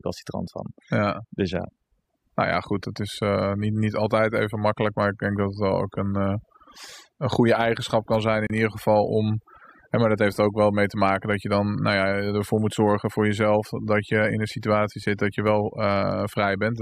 recalcitrant van. Ja. Dus ja nou ja, goed, het is eh, niet, niet altijd even makkelijk, maar ik denk dat het wel ook een, eh, een goede eigenschap kan zijn in ieder geval om. Hè, maar dat heeft ook wel mee te maken dat je dan nou ja, ervoor moet zorgen voor jezelf dat je in een situatie zit dat je wel eh, vrij bent en